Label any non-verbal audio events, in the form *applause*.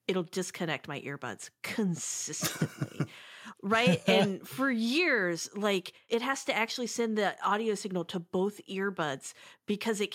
it'll disconnect my earbuds consistently. right? *laughs* And for years, like it has to actually send the audio signal to both earbuds because it